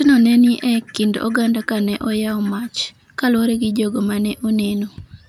ne ni e kind oganda ka ne oyawo mach, kaluwore gi jogo ma ne oneno.